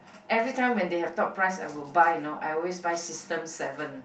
every time when they have top price I will buy you know I always buy system seven